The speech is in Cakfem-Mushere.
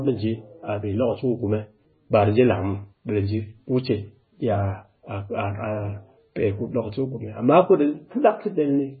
ɗi ji a yi lokaci ku kume, ba ɗi ji lang muw, ɓe ɗi wuce yakal a lokaci ku kume, amma ku di kalak ji del dee ni